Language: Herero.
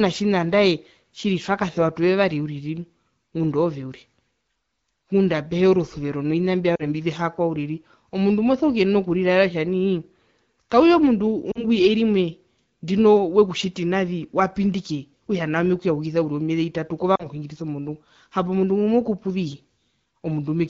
tjina andae tjiri twakasewa tuvevari uriri ngunda oove uriri ngunda apeheya orusuvero novina imbio vyarwe mbivihakwa omundu moso kuyenena okuriraera kutja nai kakutja omundu ngwi oiri imwe ndino wekutjiti navi wapindike okutja nao mekuyaukisa oure womyeze vitatu kovanga okuhingirisa omundu ngo hapo mundu ngo mokupuvii hapo mundu